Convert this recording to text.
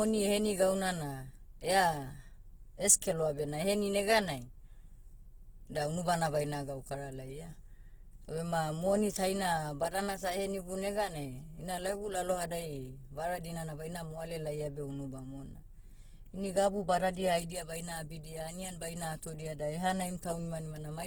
moni eheni gauna na, ea, eskeleoa bena eheni neganai, da unubana baina gaukara laia. O bema moni taina, badana ta ehenigu neganai, ina lau egu lalohadai, vara dinana baina moale laia beh unu bamona. Ini gabu badadia haidia baina abidia anian baina atodia da ehanaim taunimanima na mai